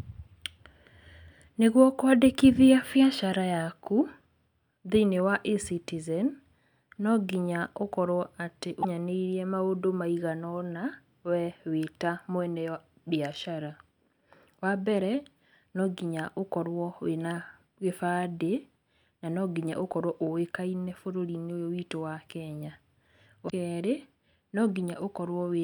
Nĩguo kwangĩkithia biacara yaku, thĩ-inĩ wa e-citizen, nonginya ũkorwo atĩ ũkinyanĩirie maũndũ maigana ũna, wee wĩta mwena mbiacara, wambere, nonginya ũkorwo wĩna gĩbandĩ, na ningonya ũkorwo ũĩkaine bũrũri ũyũ witũ wa kenya, kerĩ, nonginya ũkorwo